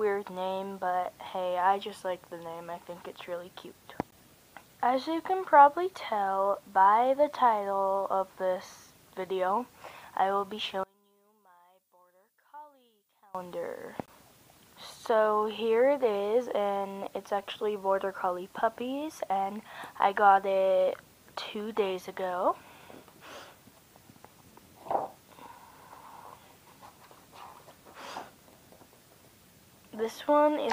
weird name, but hey, I just like the name. I think it's really cute. As you can probably tell by the title of this video, I will be showing you my Border Collie calendar. So here it is, and it's actually Border Collie puppies, and I got it two days ago. This one is